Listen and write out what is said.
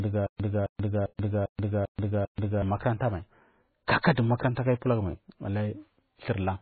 mankuranta mai, kakaduri makuranta ku ayi upulagumai lali surlan